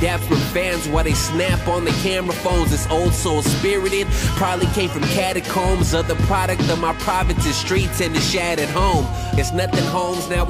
dap from fans while they snap on the camera phones. This old soul spirited probably came from catacombs, other product of my province's streets and the shattered home. It's nothing homes, now we